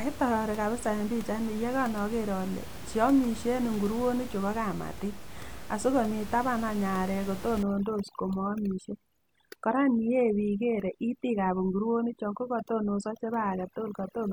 Kait orori kabisa en pichaini yekonoker ole cheomishe en inguroni chuu ko kamatik asikomii taban anch arek kotonondos komo omishe, koraa iniyep ikere itik ab inguroni chon ko kotonoso chebo aketukul kotonoso